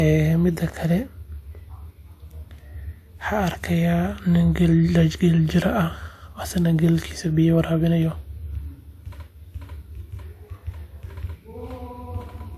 Mida kale waxaan arkaayaa nin geel jira aah asagana geeliisa biya waraawinaayo